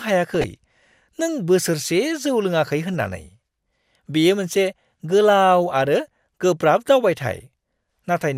हायाखै नों बोसोरसे जौ लोङाखै होन्नानै! बेयो मोनसे गोलाव आरो गोब्राब दावबायथाय, नाथाय